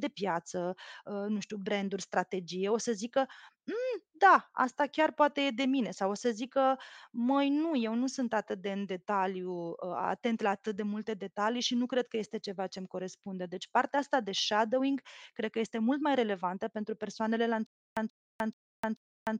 de piață, uh, nu știu, branduri, strategie, o să zică, Mm, da, asta chiar poate e de mine" sau o să că "Măi, nu, eu nu sunt atât de în detaliu, ă, atent la atât de multe detalii și nu cred că este ceva ce-mi corespunde". Deci partea asta de shadowing cred că este mult mai relevantă pentru persoanele la început